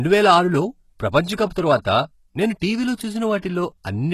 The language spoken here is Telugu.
రెండువేల ఆరులో ప్రపంచ కప్ తర్వాత నేను టీవీలో చూసిన వాటిల్లో